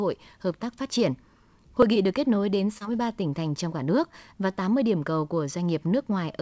hội, hợp tác phát triển. Hội nghị được kết nối đến 63 tỉnh thành trong cả nước và 80 điểm cầu của doanh nghiệp nước ngoài ở